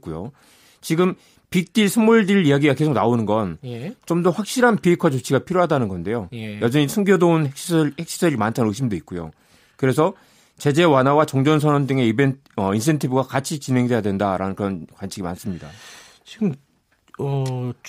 했고요. 지금 빅딜, 스몰딜 이야기가 계속 나오는 건 좀더 예. 확실한 비핵화 조치가 필요하다는 건데요. 예. 여전히 숨겨둔 핵시설, 핵시설이 많다는 의심도 있고요. 그래서 제재 완화와 종전선언 등의 이벤트, 어, 인센티브가 같이 진행돼야 된다라는 그런 관측이 많습니다. 지금 어,